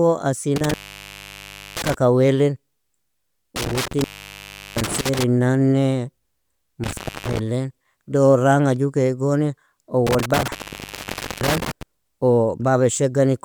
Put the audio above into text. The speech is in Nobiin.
asinanne kawelin nanne muftahilin. Doranga juu kaigoni uwol bab ashagani